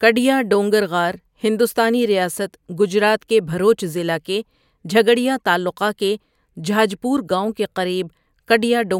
کڈیا ڈونگر غار ہندوستانی ریاست گجرات کے بھروچ ضلع کے جھگڑیہ تعلقہ کے جھاجپور گاؤں کے قریب کڈیا